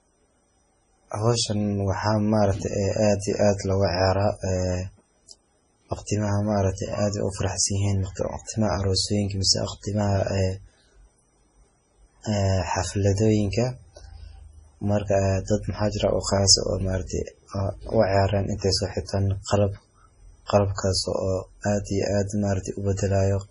Howshan waxaa aad iyo aad logaciyaara waqtiyadha maaragte aad ey ufaraxsanyihin waqtiyadha aroosoyinka mise waqtiyadha xafladooyinka marka dad maxajiraa uqas eh oo maaragte ciyaaran intey soxirtan qalab qalabkaso oo aad iyo aad ubadalayo